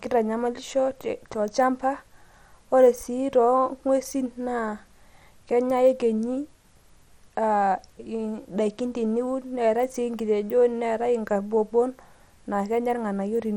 kitanyamalisho tolchamba ore sii too ngwesin naa kenya iyekenyik aa ndaikin teun neetae sii nkitejon ,neetae nkarbobon naa kenya irnganayio